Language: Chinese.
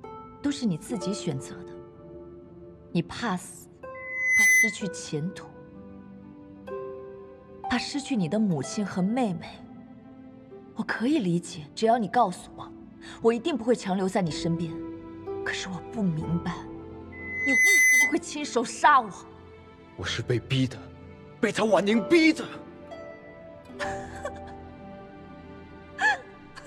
都是你自己选择的。你怕死，怕失去前途。怕失去你的母亲和妹妹，我可以理解。只要你告诉我，我一定不会强留在你身边。可是我不明白，你为什么会亲手杀我？我是被逼的，被他婉宁逼的。